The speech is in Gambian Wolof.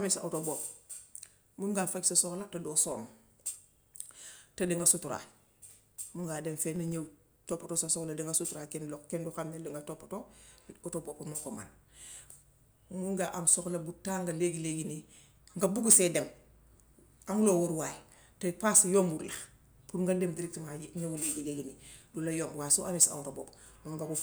amee sa oto bopp mun ngaa faj sa soxla te doo sonnu, te dinga sutura. Mun ngaa dem fenn ñów, topputoo sa soxla, danga suturaal kenn du, kenn du xam ne danga topputoo. Oto bopp moo ko man. Mun nga am soxla bu tàng léegi-léegi nii, nga bugg see dem, amuloo woruwaay, te paas yombul la pour nga dem directement ñów léegi-léegi nii du la yombu. Waaye soo amee sa oto bopp mun nga koo